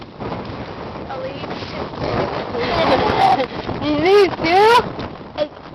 a lead to. lead to?